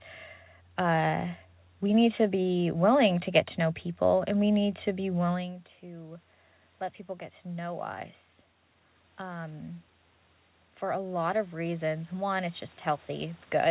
uh, we need to be willing to get to know people and we need to be willing to let people get to know us um, for a lot of reasons. One, it's just healthy, it's good.